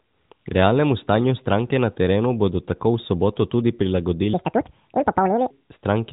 Realnemu stanju stranke na terenu bodo tako v soboto tudi prilagodili statut in popolnili strankine